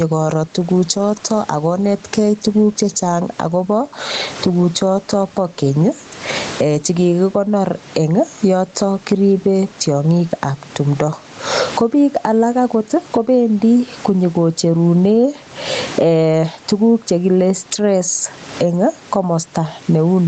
konyokoro tukuchoto akonetkei tukuuk che chang' akopo tukuuk choto po keny chekikikonor eng' yoto kiripee tiong'ik ap tumdo ko piik alak akot kopendi konyokocherune tukuuk chekile stress eng' komosta neu